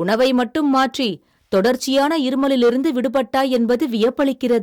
உணவை மட்டும் மாற்றி தொடர்ச்சியான இருமலிலிருந்து விடுபட்டாய் என்பது வியப்பளிக்கிறது.